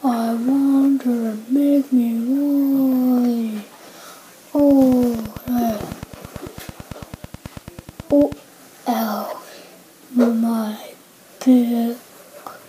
I wonder, make me white. Oh, hey. oh big,